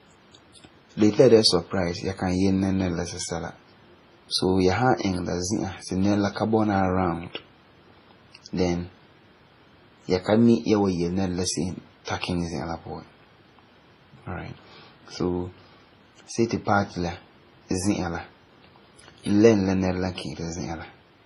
la yeti la dɛna la surprise, ya kan yele nɛra la sesela. So, ya san iŋɛ la zi'an ti nɛra la ka bɔna around, then ya ka mi ya wa yele nɛra la se'em ta kiŋɛ zi'an la puan. Party la